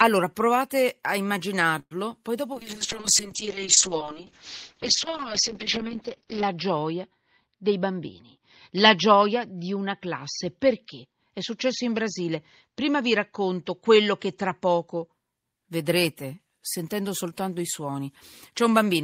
Allora, provate a immaginarlo, poi dopo vi facciamo sentire i suoni. Il suono è semplicemente la gioia dei bambini, la gioia di una classe. Perché? È successo in Brasile. Prima vi racconto quello che tra poco vedrete, sentendo soltanto i suoni. C'è un bambino,